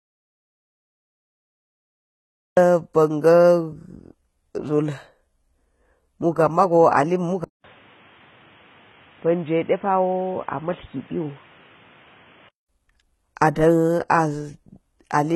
banga̱ zull muga̱n ma̱go ali muga̱n, ba̱n jwai ɗepa̱wo a mtlar gipiu, ada̱na a